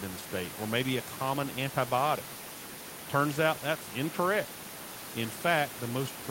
in the state, or maybe a common antibiotic. Turns out that's incorrect. In fact, the most